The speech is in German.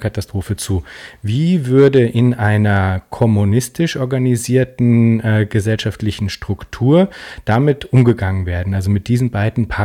Klimakatastrophe zu. Wie würde in einer kommunistisch organisierten äh, gesellschaftlichen Struktur damit umgegangen werden? Also mit diesen beiden